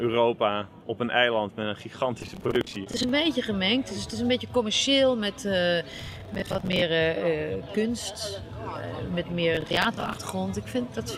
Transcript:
Europa op een eiland met een gigantische productie. Het is een beetje gemengd, dus het is een beetje commercieel met, met wat meer kunst, uh, met meer theaterachtergrond. Ik vind, dat